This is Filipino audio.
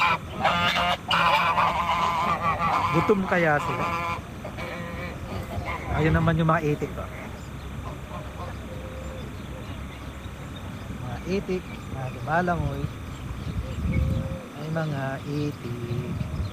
Gutom kaya sila. Ayun naman yung mga itik ko. Oh. Mga itik na lumalangoy mga itik